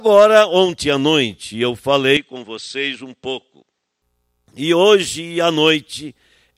Agora, ontem à noite, eu falei com vocês um pouco. E hoje à noite